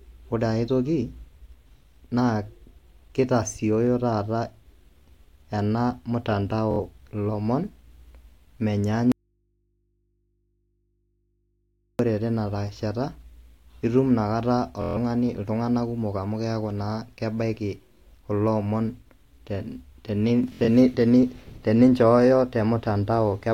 Ore aitoki naa keitasioyo taata ena mutandao ilomon menyaanyukie ore tinarishata itum nakata oltung'ani iltung'ana kumok amu keaku naa kebaiki kuloomon [ten-teni, teni] teninchooyo temutandao